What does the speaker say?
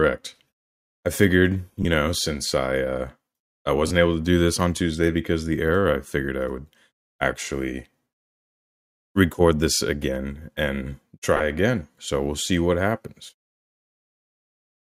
correct. I figured, you know, since I uh I wasn't able to do this on Tuesday because of the error, I figured I would actually record this again and try again. So we'll see what happens.